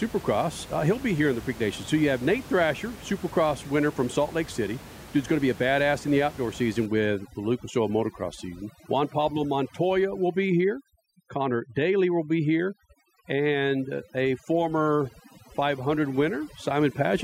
Supercross. Uh, he'll be here in the Freak Nation. So you have Nate Thrasher, Supercross winner from Salt Lake City. Dude's going to be a badass in the outdoor season with the Lucas Oil motocross season. Juan Pablo Montoya will be here. Connor Daly will be here. And a former 500 winner, Simon Pagenaud.